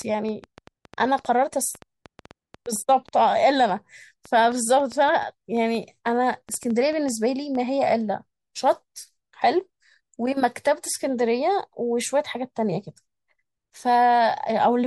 يعني أنا قررت أس... بالظبط اه إلا أنا فبالظبط فأنا يعني أنا اسكندرية بالنسبة لي ما هي إلا شط حلو ومكتبة اسكندرية وشوية حاجات تانية كده ف او اللي